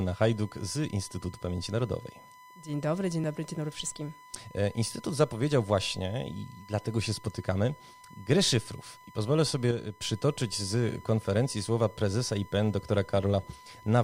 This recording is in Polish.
Hajduk z Instytutu Pamięci Narodowej. Dzień dobry, dzień dobry, dzień dobry wszystkim. E, Instytut zapowiedział właśnie, i dlatego się spotykamy, grę szyfrów. I pozwolę sobie e, przytoczyć z konferencji słowa prezesa IPN doktora Karola